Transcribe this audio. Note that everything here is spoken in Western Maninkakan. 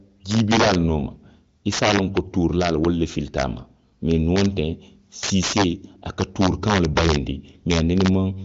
lajiibiilaalu nooma. i se a loŋ ko tuurilaalu wolu le filita a ma; mee niŋ wonteŋ, siisee, a ka tuuri kaŋo le bayindi, mee a nene maŋ